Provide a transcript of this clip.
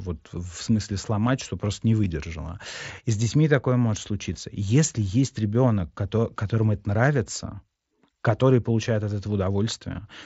вот в смысле сломать, что просто не выдержала. И с детьми такое может случиться. Если есть ребенок, которому это нравится, который получает от этого удовольствие,